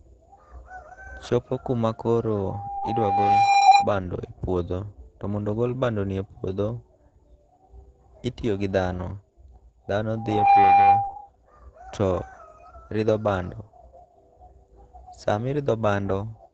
Chopo kuma koro idwa gol bando e puodho. To mondo ogol bando ni e puodho, itiyo gi dhano. Dhano dhi e puodho to ridho bando. Sami ridho bando,